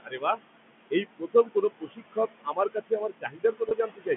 আরে বাহ্! এই প্রথম কোনও প্রশিক্ষক আমার কাছে আমার চাহিদার কথা জানতে